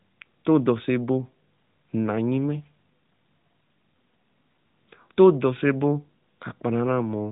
Ntor ɔ’dɔ oso ɛbo, na nnyimẹ; Ntor ɔ’dɔ oso ɛbo, ka kparari amɔɔ,